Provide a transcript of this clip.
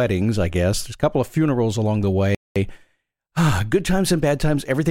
weddings, I guess. There's a couple of funerals along the way. Ah, good times and bad times, everything